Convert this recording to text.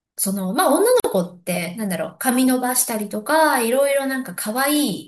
その、まあ、女の子って、なんだろう、髪伸ばしたりとか、いろいろなんか可愛